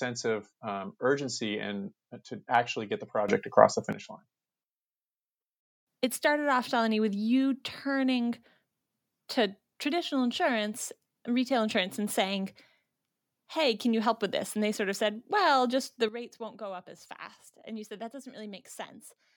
sense of um, urgency and uh, to actually get the project across the finish line. It started off, Shalini, with you turning to traditional insurance, retail insurance, and saying, hey, can you help with this? And they sort of said, well, just the rates won't go up as fast. And you said, that doesn't really make sense.